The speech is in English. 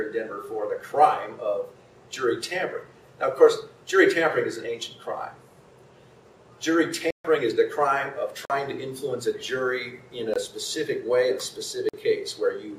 in Denver for the crime of jury tampering. Now, of course, jury tampering is an ancient crime. Jury tampering is the crime of trying to influence a jury in a specific way in a specific case where you,